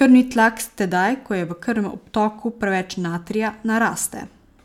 Krvni tlak tedaj, ko je v krvnem obtoku preveč natrija, naraste.